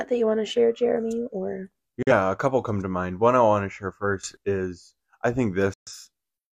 that you want to share, Jeremy? Or yeah, a couple come to mind. One I want to share first is I think this